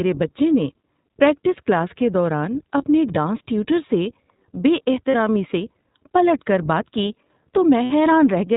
میرے بچے نے پریکٹس کلاس کے دوران اپنے ڈانس ٹیوٹر سے بے احترامی سے پلٹ کر بات کی تو میں حیران رہ